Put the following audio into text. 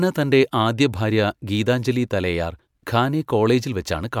തന്റെ ആദ്യഭാര്യ ഗീതാഞ്ജലി തലേയാർ ഖാനെ കോളേജിൽ വെച്ചാണ്